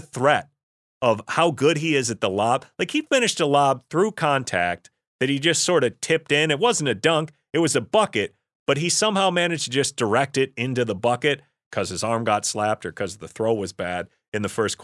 threat of how good he is at the lob, like he finished a lob through contact that he just sort of tipped in. It wasn't a dunk, it was a bucket but he somehow managed to just direct it into the bucket because his arm got slapped or because the throw was bad in the first